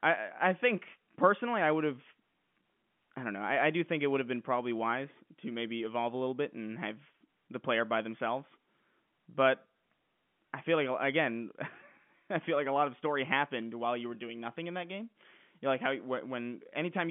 I I think personally, I would have. I don't know. I, I do think it would have been probably wise to maybe evolve a little bit and have the player by themselves. But I feel like again, I feel like a lot of story happened while you were doing nothing in that game. You know, like how when anytime